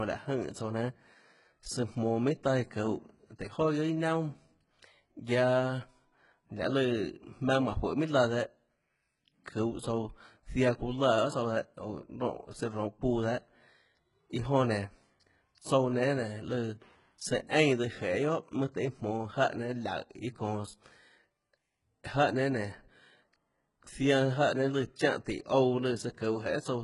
láhå jønè tsouã nénâ søã jmonå minhà taâ iã çuhå tùhå joà guiohà iã naunà guiaâ laê lùã jmaønâ mánhå juøê minhà laã dehâ çuhå tsouã ziaã çuuã láã guiohà tsouã oå søã rohå çuuã dehâ iã jonã nénå tsouã nénâ nénå søã eínã tsøã jeê guiohà tøhê jmonå jáhã nénâ laùhå iâ çonås jáhã nénâ nénå zianãs jáhã nénâ lùã chánhã tíhå ouã lùã søã çuhå jeê guiohà tsouã